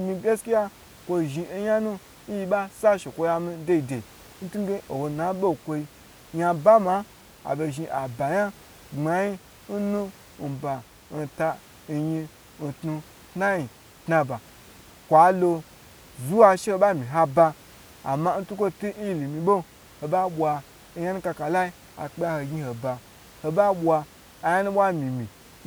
gaskiya kwo zhin oyanu n yi ba shekwo yi ami dai dai ntu nge owunu na be nkwo yi nya bama abozhi abayan gbmayin nnu nba nta nyin ntu tnayin tnaba kwalo zuwa she ho ba mi haba ama ntukwo tu milimi bo ho ba bwa oyan nu bwa kaka